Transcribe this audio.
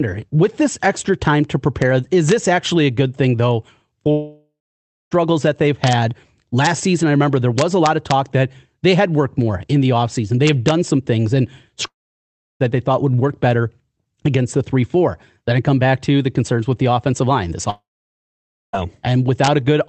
wonder with this extra time to prepare is this actually a good thing though for struggles that they've had last season i remember there was a lot of talk that they had worked more in the offseason they have done some things and scripted that they thought would work better against the 3 4. Then I come back to the concerns with the offensive line. This No. And without a good